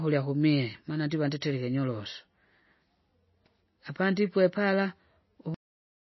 kumie maana ndiwa nditerike nyoroso. Apandipwe pala